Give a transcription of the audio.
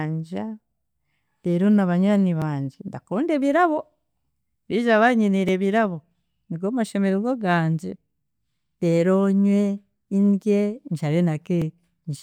nda naabara eizooba ryangye nk’eryokushemeregwa, kuba nda ndamanya ngu naakubona akaseete kangye keri eizooba, rero eizooba rirenge